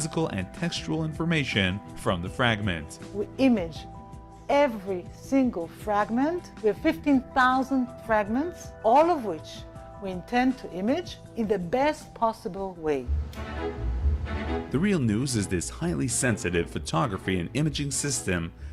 physical and textual information from the fragment. We image every single fragment. We have 15,000 fragments, all of which we intend to image in the best possible way. The Real News is this highly sensitive photography and imaging system